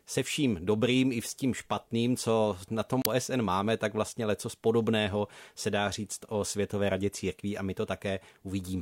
se vším dobrým i s tím špatným, co na tom OSN máme, tak vlastně leco z podobného se dá říct o Světové radě církví a my to také uvidíme.